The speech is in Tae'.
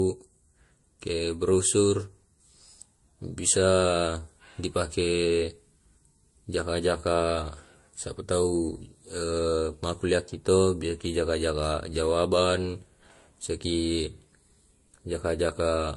Ke browsur bisa dipakee jaka jaka sapa tau makkulliahki te, meloki jaka jaka jawaban, bisa ki jaka jaka